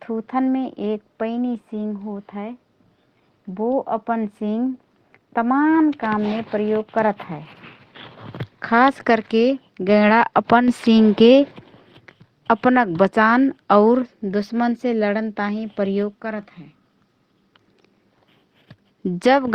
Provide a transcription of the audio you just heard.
थुतनमे एक पैनी सिङ होतहए । बो अपन सिङ् तमान काममे प्रयोग करत हए । खास करके गैंडा अपन सिङके अपनक बचान और दुश्मनसे लडन ताहिँ प्रयोग करत हए । जब